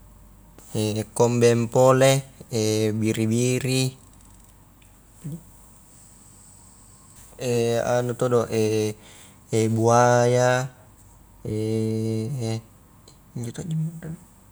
kombeng pole, biri-biri, anu todo buaya injo tokji mantang.